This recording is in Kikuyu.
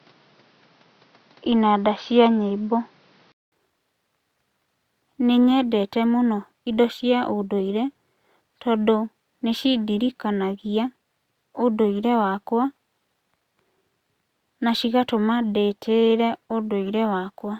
inanda cia nyĩmbo. Nĩ nyendete mũno indo cia ũndũire tondũ nĩcindirikanagia ũndũire wakwa, na cigatũma ndĩtĩĩre ũndũire wakwa.